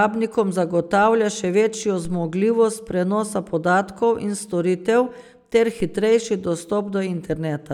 uporabnikom zagotavlja še večjo zmogljivost prenosa podatkov in storitev ter hitrejši dostop do interneta.